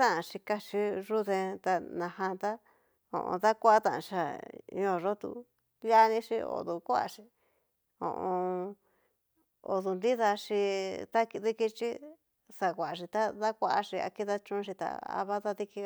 xan yikachí yudeen, ta najan ta dakua tanxía ñóo yó tu lianixhi odu kuaxhí ho o on. odu nridaxhi dadiki xhi xa kuaxhi ta dakuachí, a kidachonxhi ta va dadikigaxhí.